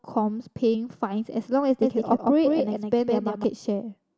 qualms paying fines as long as they can operate and expand their market share